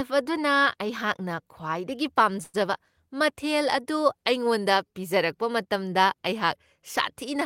ꯑꯗꯨꯅ ꯑꯩꯍꯥꯛꯅ ꯈ꯭ꯋꯥꯏꯗꯒꯤ ꯄꯥꯝꯖꯕ ꯃꯊꯦꯜ ꯑꯗꯨ ꯑꯩꯉꯣꯟꯗ ꯄꯤꯖꯔꯛꯄ ꯃꯇꯝꯗ ꯑꯩꯍꯥꯛ ꯁꯊꯤꯅ